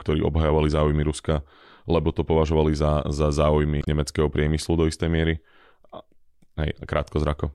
ktorí obhajovali záujmy Ruska, lebo to považovali za, za záujmy nemeckého priemyslu do istej miery. Hej, krátko zrako